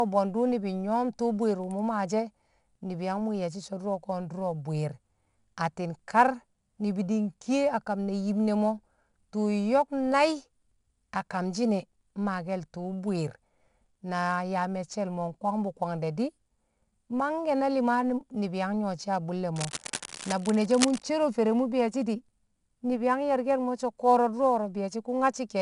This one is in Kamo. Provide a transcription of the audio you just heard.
bwe̱ndṵ ni̱bi̱ nyṵwo̱m tṵṵ bwi̱i̱r ulu mṵ maashie̱, ni̱bi̱ yang muli̱i̱ ye̱shi̱ so̱ dṵro̱ ko̱ ndṵro̱ bwii̱r atti̱n kar ni̱bi̱ di̱ nkiye a kam ne̱ yim ne̱ mo̱ tṵṵ nyo̱k nai̱ a kamshi̱n e̱ mmaake̱l tṵṵ bwii̱r na yaa me̱cce̱l mo̱ nkwang bṵ kwang de̱ di̱, mangke̱ na li̱ma ni̱bi̱ yang nyo̱shi̱ a bṵlle̱ mo̱ na bṵne̱ she̱ mṵ ncero fere mṵ bi̱yo̱shi di̱, ni̱bi̱ yang ye̱rkel mo̱ so̱ ko̱ro̱ dṵro̱ wo̱ro̱ bi̱yoshi̱ kṵ nyacci̱